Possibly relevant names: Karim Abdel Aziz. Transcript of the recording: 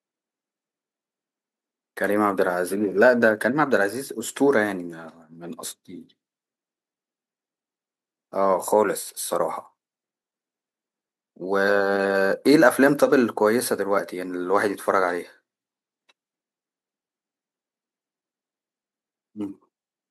كريم عبد العزيز لا ده كريم عبد العزيز أسطورة يعني ما- من أساطير اه خالص الصراحة وإيه الأفلام طب الكويسة دلوقتي يعني الواحد يتفرج عليها مم.